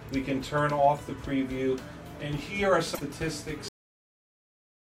We can turn off the preview, and here are some statistics. shows